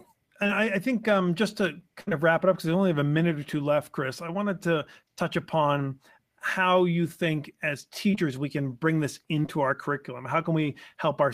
and I, I think um, just to kind of wrap it up because we only have a minute or two left, Chris, I wanted to touch upon how you think as teachers we can bring this into our curriculum. How can we help our